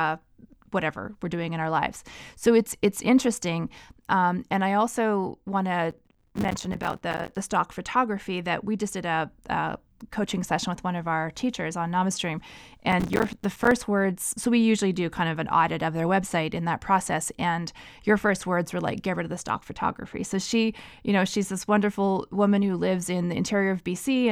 uh, whatever we're doing in our lives so it's it's interesting um, and i also want to mention about the the stock photography that we just did a, a coaching session with one of our teachers on NamaStream, and your the first words. So we usually do kind of an audit of their website in that process, and your first words were like, "Get rid of the stock photography." So she, you know, she's this wonderful woman who lives in the interior of BC